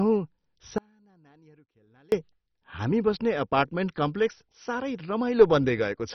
दिनहुँ हामी बस्ने अपार्टमेन्ट कम्प्लेक्स सारै रमाइलो बन्दैगएको